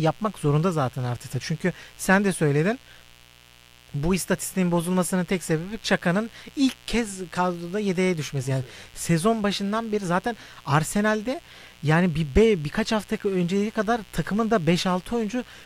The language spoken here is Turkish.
yapmak zorunda zaten Arteta. Çünkü sen de söyledin bu istatistiğin bozulmasının tek sebebi Çaka'nın ilk kez kadroda yedeğe düşmesi. Yani sezon başından beri zaten Arsenal'de yani bir B, birkaç hafta önceye kadar takımın da 5-6 oyuncu